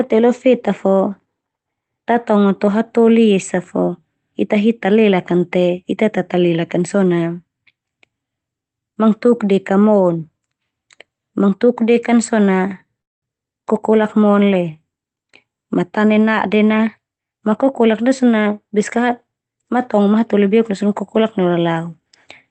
teu lo feta fo tatongo to hatoli esa fo ita hi talelak kan te ita ta talelak kan so na, mangtuk deka mon. Mangtuk dekan so na, kokolak mon le. Matane naden na, ma kokolak ndia so na beska matongo mo hatoli beuk ndia so na kokolak neulalau.